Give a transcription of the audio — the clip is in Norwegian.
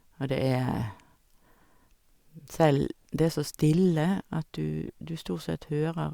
Og det er selv det er så stille at du du stort sett hører